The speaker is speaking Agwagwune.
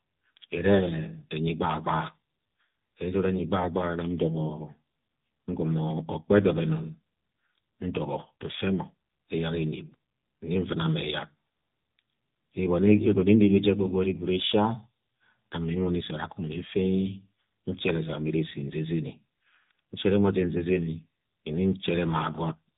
ene-e enyi gbahagbala enon enyi gbahagbaha nam ndomo ngomo-o okpo edop anon ndobo mfe mo eyak eneb ni-nyɨ̃na ma eyak eboni-egono enebe je gbo gbori gwud eshia nam mi nwumi so od akung ni-nfi nchene ezam eresi nze zene nchere mọ je nzezene mi-nchere ma agot